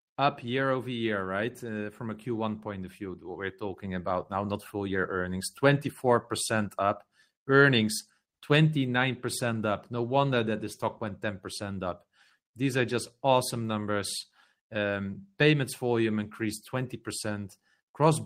up year over year right uh, from a q1 point of view what we're talking about now not full year earnings 24% up earnings 29% up no wonder that the stock went 10% up these are just awesome numbers um, payments volume increased 20%